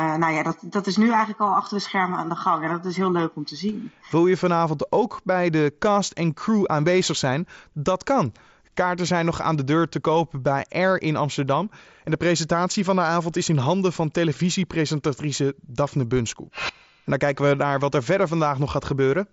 nou ja, dat, dat is nu eigenlijk al achter de schermen aan de gang. En dat is heel leuk om te zien. Wil je vanavond ook bij de cast en crew aanwezig zijn? Dat kan. Kaarten zijn nog aan de deur te kopen bij Air in Amsterdam. En de presentatie van de avond is in handen van televisiepresentatrice Daphne Bunskoe. En dan kijken we naar wat er verder vandaag nog gaat gebeuren.